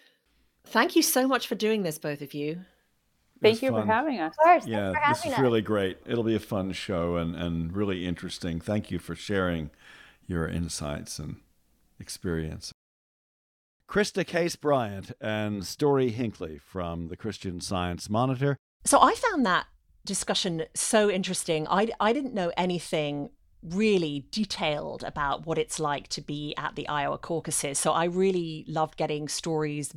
Thank you so much for doing this, both of you. Thank you fun. for having us. Of course, yeah, this is us. really great. It'll be a fun show and, and really interesting. Thank you for sharing your insights and experience. Christa Case Bryant and Story Hinckley from the Christian Science Monitor so I found that discussion so interesting. I, I didn't know anything really detailed about what it's like to be at the Iowa caucuses. So I really loved getting Story's,